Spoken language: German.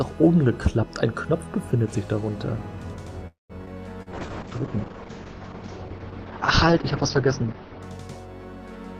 nach oben geklappt. Ein Knopf befindet sich darunter. Drücken. Ach halt, ich habe was vergessen.